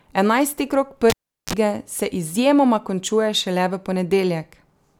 Enajsti krog Prve lige se izjemoma končuje šele v ponedeljek.